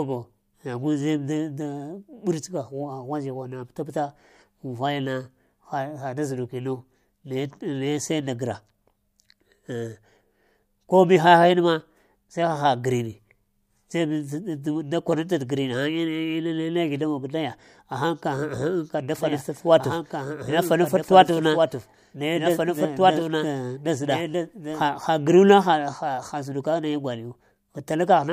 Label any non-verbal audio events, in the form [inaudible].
ogo nagu dzeb daŋ ɓurts ka ghwa zighwana pəta-pəta muvayana ha-hada zuɗukinu naye-naye say nda graa, ah ko mihahe nəma say haha grini sai da kwarantəɗat grini aghŋ [hesitation] na negi da mon ndaya, ahghaŋ, aka [unintelligible] ka da faɗafta tə watəv vita faɗafaɗ tə watəv na naye na-na zəɗa ha-ha gruna ha-ha zuɗuka naya gwaɗ-yu təla kəghna.